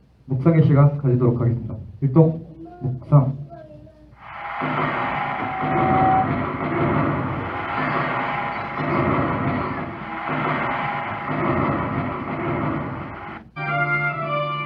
묵상의 시간 가지도록 하겠습니다. 일동 묵상.